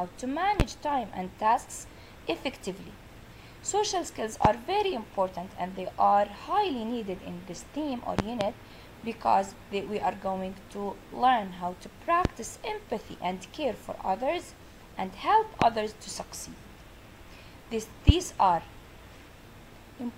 to manage time and tasks effectively. Social skills are very important and they are highly needed in this theme or unit because they, we are going to learn how to practice empathy and care for others and help others to succeed. This, these are